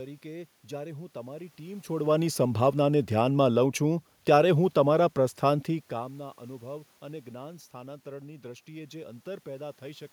તરીકે, જ્યારે હું તમારી ટીમ છોડવાની સંભાવનાને ધ્યાનમાં લઉં છું, ત્યારે હું તમારા પ્રસ્થાનથી કામના અનુભવ અને જ્ઞાન સ્થાનાંતરણની દ્રષ્ટિએ જે અંતર પેદા થઈ શકે